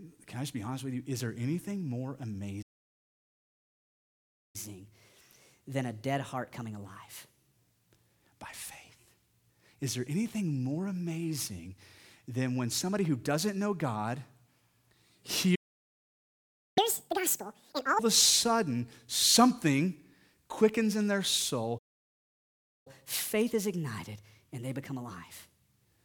can I just be honest with you? Is there anything more amazing than a dead heart coming alive? Is there anything more amazing than when somebody who doesn't know God hears the gospel and all of a sudden something quickens in their soul, faith is ignited, and they become alive?